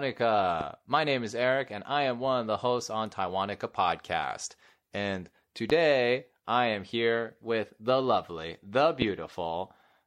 Taiwanica. My name is Eric and I am one of the hosts on Taiwanica podcast. And today I am here with the lovely, the beautiful